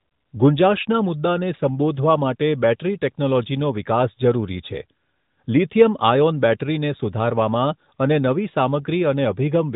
ગુંજાશના મુદ્દાને સંબોધવા માટે બૅટરી ટેક્નૉલોજીનો વિકાસ જરૂરી છે. લિથિયમ આયોન બૅટરીને સુધારવામાં અને નવી સામગ્રી અને અભિગમ